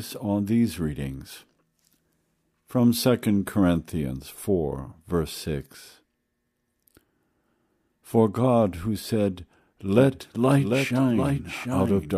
on these readings from 2 Corinthians 4, verse 6. For God, who said, Let light shine out of